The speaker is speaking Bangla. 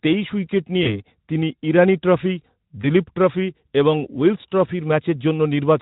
তেইশ উইকেট নিয়ে তিনি ইরানি ট্রফি, দলীপ ট্রফি এবং উইলস ট্রফির ম্যাচের জন্য নির্বাচিত